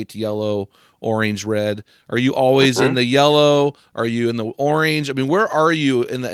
yellow, orange, red. Are you always mm-hmm. in the yellow? Are you in the orange? I mean, where are you? In the,